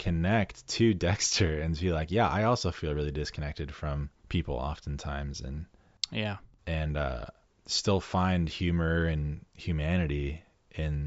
connect to Dexter and be like, yeah, I also feel really disconnected from people oftentimes, and yeah, and uh, still find humor and humanity in